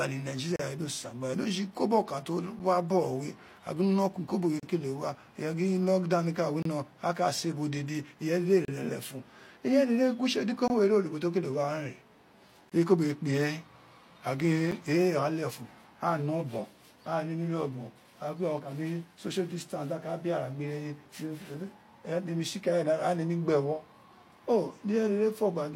kpule nigeria do san gba ghan otsitsi kobo okan to wino gba bogho we a gin gin inoku kobo we kele wa a gin lock down ka wino aka se ubo dede ireye dede ee ren legun ireye dede re gwo itse di boko wo do re uko to o kele wa wen re ten i kolo we kpu irage a gin ireye ee da wa lefun aa na obon aa nemi re obon, agin urun oka neyi socail distance di a ka bian gbe ireye, aghan ee nemi gberou bo di ireye dede do gwi